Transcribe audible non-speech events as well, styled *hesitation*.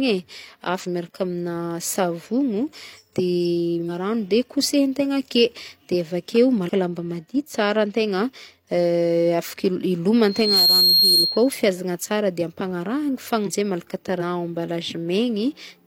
fô, afaka lamba *hesitation* lamba igny hamafantegna aganjy na igny zegny no ahofahofantegna aminanjy akeo de afaka mady izy amzay fotoagna